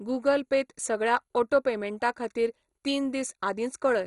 Google Pay त सगळ्या auto पेमेंटां खातीर तीन दीस आदींच कऴय.